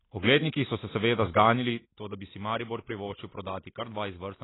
Ogledniki so se seveda zganili, toda bi si Maribor privoščil prodati kar dva izvrstna